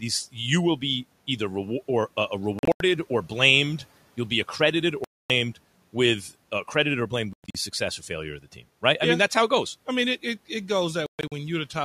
these you will be either re- or uh, uh, rewarded or blamed. You'll be accredited or blamed with uh, credited or blamed with the success or failure of the team, right? I yeah. mean, that's how it goes. I mean, it, it, it, goes that way when you're the top